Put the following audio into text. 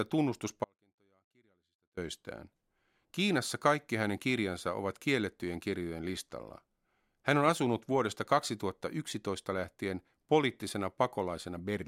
tunnustuspalkintoja töistään. Kiinassa kaikki hänen kirjansa ovat kiellettyjen kirjojen listalla. Hän on asunut vuodesta 2011 lähtien poliittisena pakolaisena